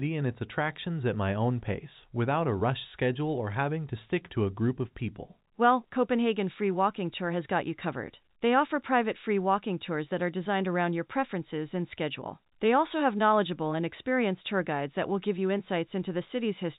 and its attractions at my own pace, without a rush schedule or having to stick to a group of people. Well, Copenhagen Free Walking Tour has got you covered. They offer private free walking tours that are designed around your preferences and schedule. They also have knowledgeable and experienced tour guides that will give you insights into the city's